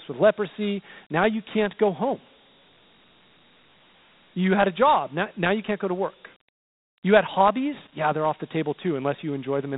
with leprosy, now you can't go home. You had a job. Now, now you can't go to work. You had hobbies. Yeah, they're off the table too, unless you enjoy them in